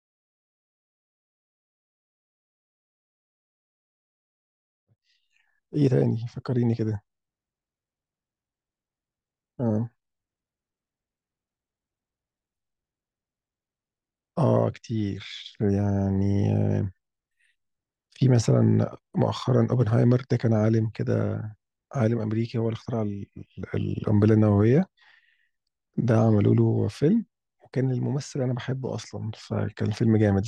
بالظبط بالظبط فاقول لك يعني كان كان من الحاجات الجميله جدا بالنسبه لي اه والله ايه تاني فكريني كده اه اه كتير يعني في مثلا مؤخرا اوبنهايمر ده كان عالم كده عالم امريكي هو اللي اخترع ال- القنبله النوويه ده عملوا له فيلم وكان الممثل انا بحبه اصلا فكان فيلم جامد